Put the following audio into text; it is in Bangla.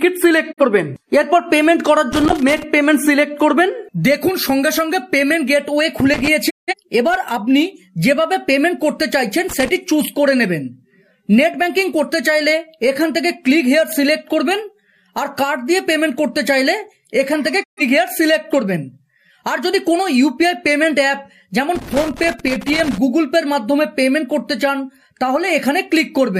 টিকিট সিলেক্ট করবেন এরপর পেমেন্ট করার জন্য মেক পেমেন্ট সিলেক্ট করবেন দেখুন সঙ্গে সঙ্গে পেমেন্ট গেটওয়ে খুলে গিয়েছে এবার আপনি যেভাবে পেমেন্ট করতে চাইছেন সেটি চুজ করে নেবেন নেট ব্যাংকিং করতে চাইলে এখান থেকে ক্লিক হেয়ার সিলেক্ট করবেন আর কার্ড দিয়ে পেমেন্ট করতে চাইলে এখান থেকে ক্লিক হেয়ার সিলেক্ট করবেন আর যদি কোনো ইউপিআই পেমেন্ট অ্যাপ যেমন ফোনপে পেটিএম গুগল পের মাধ্যমে পেমেন্ট করতে চান তাহলে এখানে ক্লিক করবেন